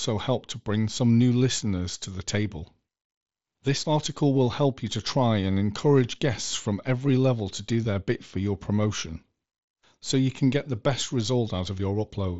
help to bring some new listeners to the table. This article will help you to try and encourage guests from every level to do their bit for your promotion, so you can get the best result out of your upload.